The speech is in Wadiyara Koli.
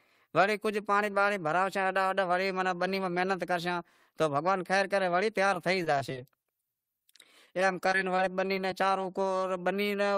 وڑی کجھ پانڑی بانڑی بھراوشاں ہیڈاں ہوڈاں وڑی بنی ماتھے محنت کرشاں تو بھگوان خیر کرے وری تیار تھئی زاشے۔ ایئاں کرے وڑے بنی ناں چاروں کور بنی ناں